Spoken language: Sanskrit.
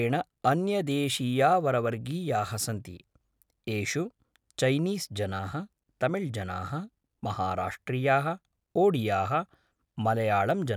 अन्यदेशीयावरवर्गीयाः सन्ति, येषु चैनीस्जनाः, तमिळ्जनाः, महाराष्ट्रियाः, ओडियाः, मलयाळम्जनाः,